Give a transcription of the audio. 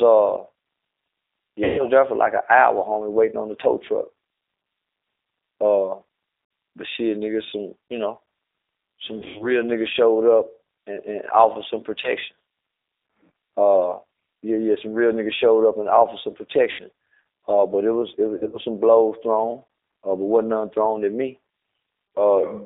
uh yeah, was there for like an hour, homie, waiting on the tow truck. Uh, but shit, niggas, some, you know, some mm-hmm. some real niggas showed up and, and offered some protection. Uh, yeah, yeah, some real niggas showed up and offered some protection. Uh, but it was, it was it was some blows thrown, uh, but wasn't none thrown at me. Uh,